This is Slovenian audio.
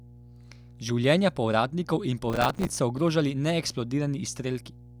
Življenja povratnikov in povratnic so ogrožali neeksplodirani izstrelki.